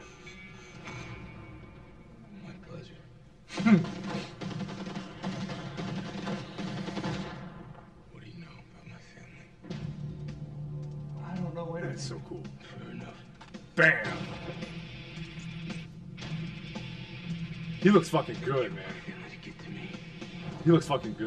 My pleasure. what do you know about my family? I don't know anything. That's so cool. Fair enough. Bam! He looks fucking good, man. He looks fucking